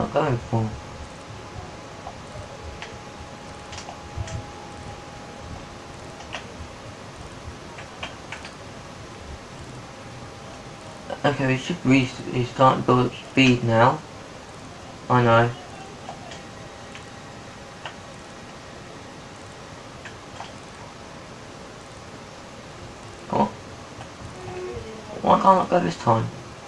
not going for? Okay, we should restart build up speed now. I know. I can't let go this time.